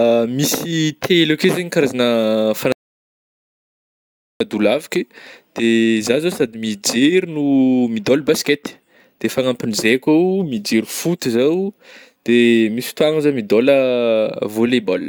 Misy telo akeo zegny karazagna na dolafaky de zah zao sady mijery no midôla baskety de fanampin'izay kô oh, mijery foot zaho de misy fotoagna zah modôla volley ball.